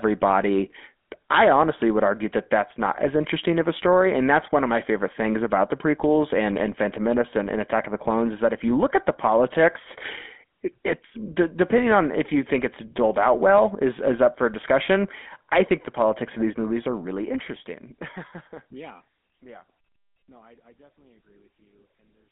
everybody I honestly would argue that that's not as interesting of a story, and that's one of my favorite things about the prequels and and Phantom Menace and, and Attack of the Clones is that if you look at the politics, it's d- depending on if you think it's doled out well is is up for discussion. I think the politics of these movies are really interesting. yeah, yeah. No, I, I definitely agree with you. And